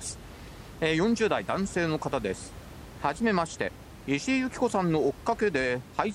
す。え40代男性の方です。はじめまして。石井由紀子さんの追っかけで拝